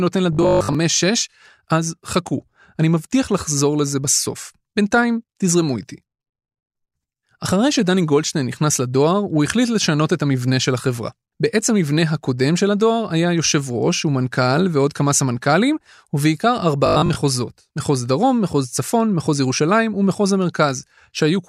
נותן לדואר 5-6, אז חכו. אני מבטיח לחזור לזה בסוף. בינתיים, תזרמו איתי. אחרי שדני גולדשטיין נכנס לדואר, הוא החליט לשנות את המבנה של החברה. בעץ המבנה הקודם של הדואר היה יושב ראש ומנכ"ל ועוד כמה סמנכ"לים, ובעיקר ארבעה מחוזות. מחוז דרום, מחוז צפון, מחוז ירושלים ומחוז המרכז, שהיו